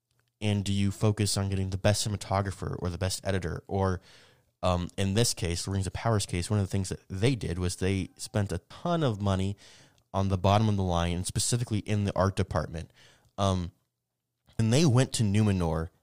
and do you focus on getting the best cinematographer or the best editor or um, in this case, the Rings of Power's case, one of the things that they did was they spent a ton of money on the bottom of the line, and specifically in the art department. Um, when they went to Numenor